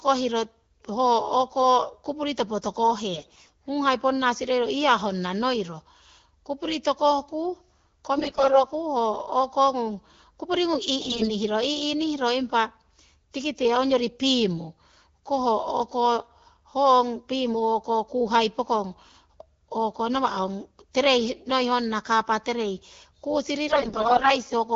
tokohiro ho kupuri topo tokoh he kuuhai ponna sireiro iihaa honna noiro kupuri tokohku komikoroku ho kupuringung. inihiro inihiro impa tikite ongyori piimu koh ngoiro kuuhai pokong nawa' ong terei kusiriro impa ho raisi hoko